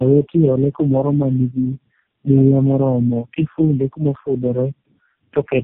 tiole kumoro manigi muya moromo, kifunde kumofundre tokethre